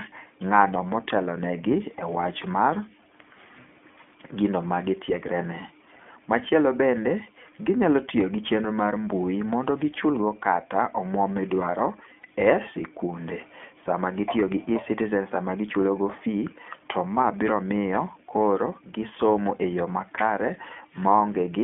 ng'ano ma otelo negi e gino ma gitiegre ne. Machielo bende ginyalo tiyo gi chenro mar mbui mondo gichulgo omuom ma idwaro e sikunde. Sama gitiyo gi eCitizen sama gichulogo fee to ma biro miyo gisomo eyo makare maonge